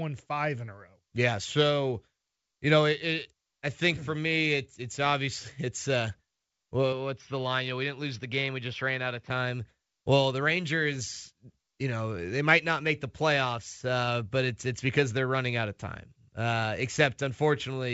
won five in a row. Yeah, so you know, it, it I think for me it's it's obvious it's uh what's the line? You know, we didn't lose the game, we just ran out of time. Well, the Rangers, you know, they might not make the playoffs, uh, but it's it's because they're running out of time. Uh, except unfortunately,